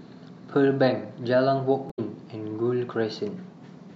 Pearl Bank Jalan Kwok Min and Gul Crescent